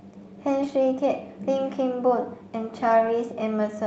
Heng Swee Keat Lim Kim Boon and Charles Emmerson